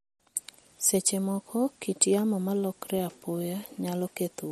Seche moko, kit yamo ma lokore apoya nyalo ketho